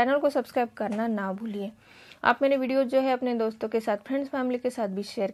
channel को subscribe करना ना भूलिए आप मेरे वीडियो जो है अपने दोस्तों के साथ फ्रेंड्स फैमिली के साथ भी शेयर